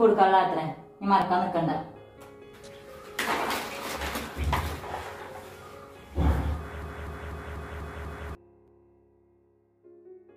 കൊടുക്കാനുള്ള അത്രേ നീ മറക്കാൻ നിൽക്കണ്ട